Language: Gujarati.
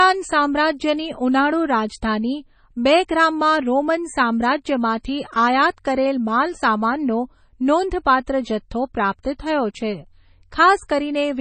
સામ્રાજ્યની ઉનાળું રાજધાની બેગ્રામમાં રોમન સામ્રાજ્યમાંથી આયાત કરેલ માલસામાનનો નોંધપાત્ર જથ્થો પ્રાપ્ત થયો છે, ખાસ કરીને